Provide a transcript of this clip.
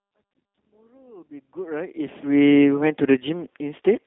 I think tomorrow will be good right if we went to the gym instead